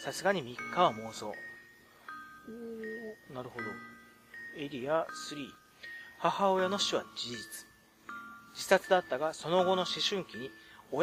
さすがに3日は妄想。おなるほど。エリア3。母親の死は事実。自殺だったが、その後の思春期に、親